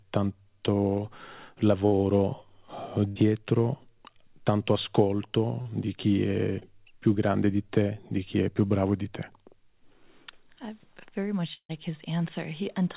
tanto lavoro eh, dietro, tanto ascolto di chi è più grande di te, di chi è più bravo di te. very much like his answer. He, Antonio